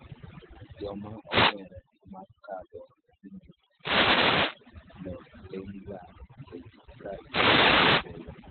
Joma omer makadho nut boma no ling' ga nikech ka gigoyo koyo